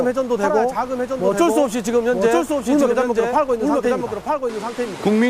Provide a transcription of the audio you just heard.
팔아야 자금 회전도 되고 뭐 어쩔 수 없이 지금 현재 울며 겨자 먹기로 팔고 있는 상태입니다.